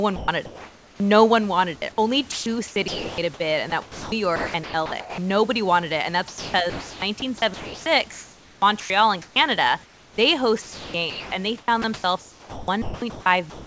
one wanted it. No one wanted it. Only two cities made a bid, and that was New York and LA. Nobody wanted it. And that's mm. because in 1976, Montreal in Canada they hosted the games and they found themselves in $1.5